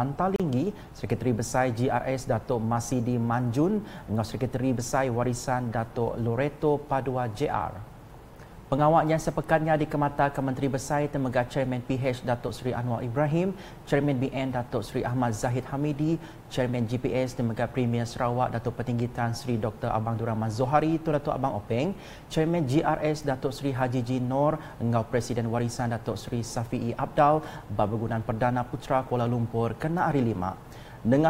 Nantalingi, Sekretari Besar GRS Datuk Masidi Manjun dan Sekretari Besar Warisan Datuk Loreto Padua JR. Pengawal yang sepekannya di kemata Kementeri Besar yang Chairman PH Datuk Seri Anwar Ibrahim, Chairman BN Datuk Seri Ahmad Zahid Hamidi, Chairman GPS dan Premier Sarawak Datuk Petinggi Tan Seri Dr. Abang Durrahman Zohari, Tuan Datuk Abang Openg, Chairman GRS Datuk Seri Haji J. Nor, Engau Presiden Warisan Datuk Seri Safi'i Abdal, Babagunan Perdana Putra Kuala Lumpur, Kena Ari Lima. Dengan